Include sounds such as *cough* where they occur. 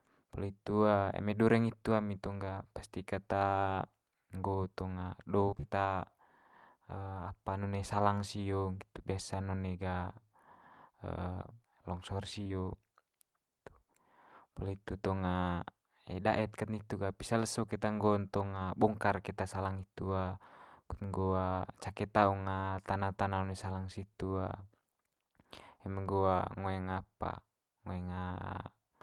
Poli hitu eme dureng hitu ami tong ga pasti kat nggo tong do keta apa'n one salang sio, nggitu. Biasa'n one ga longsor sio, *unintelligible* poli hitu tong *hesitation* daet kat nitu ga pisa leso keta nggo'n tong bongkar keta salang hitu kut nggo cake taung tana tana one salang situ eme nggo ngoeng apa ngoeng